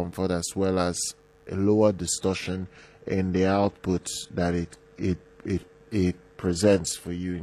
comfort as well as a lower distortion in the outputs that it it it it presents for you in